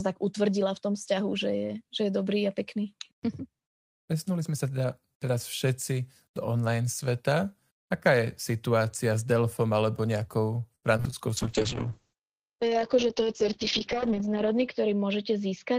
sa tak utvrdila v tom vzťahu, že je, že je dobrý a pekný. Presnuli sme sa teda teraz všetci do online sveta Aká je situácia s Delfom alebo nejakou francúzskou súťažou? To je že to je certifikát medzinárodný, ktorý môžete získať.